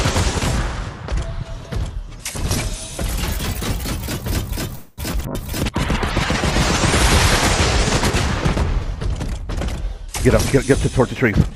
Get up, get, get to towards the trees.